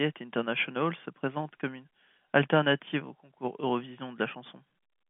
Liet International se présente comme une alternative au Concours Eurovision de la chanson.